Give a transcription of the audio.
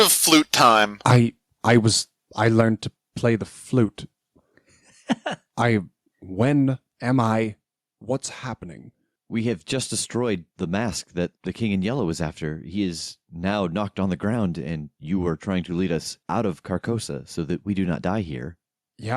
of flute time. I I was I learned to play the flute. I. When am I? What's happening? We have just destroyed the mask that the King in Yellow is after. He is now knocked on the ground, and you are trying to lead us out of Carcosa so that we do not die here. Yeah,